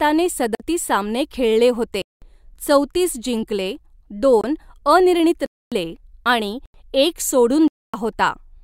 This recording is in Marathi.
सदतीस सामने खेळले होते, चौतीस जिंकले, दोन अनिर्णित राहिले, आणि एक सोडून होता.